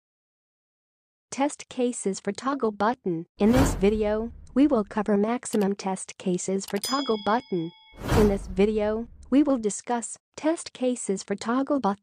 Test cases for toggle button. In this video, we will cover maximum test cases for toggle button. In this video, we will discuss test cases for toggle button